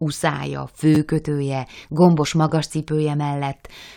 uszája, főkötője, gombos magas cipője mellett